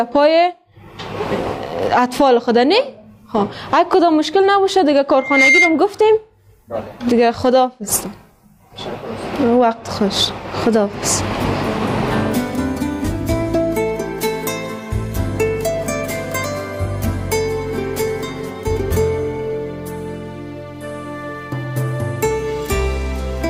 گپای اطفال خدا نه خب. ها اگه کدام مشکل نباشه دیگه کارخانگی رو گفتیم بله. دیگه خدا وقت خوش خدا